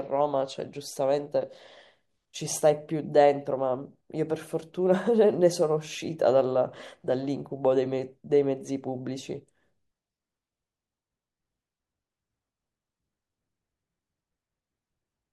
Roma, cioè, giustamente ci stai più dentro, ma io per fortuna ne sono uscita dalla- dall'incubo dei, me- dei mezzi pubblici.